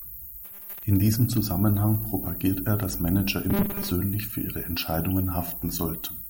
In diesem Zusammenhang propagiert er, dass Manager immer persönlich für ihre Entscheidungen haften sollten.